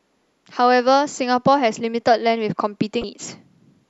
however Singapore has limited land with competing needs